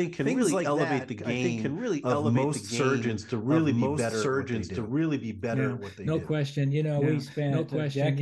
things like that I think can really elevate the game of most surgeons to really be better at what they do. Yeah, no question. You